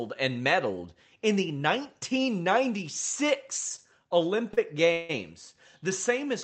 and medaled in the 1996 Olympic Games. The same as